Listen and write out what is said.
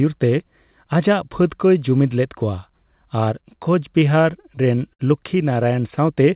ᱟᱹᱭᱩᱨᱛᱮ ᱟᱡᱟᱜ ᱯᱷᱟᱹᱫᱽ ᱠᱚᱭ ᱡᱩᱢᱤᱫ ᱞᱮᱫ ᱠᱚᱣᱟ ᱟᱨ ᱠᱳᱪᱵᱤᱦᱟᱨ ᱨᱮᱱ ᱞᱚᱠᱠᱷᱤ ᱱᱟᱨᱟᱭᱚᱱ ᱥᱟᱣᱛᱮ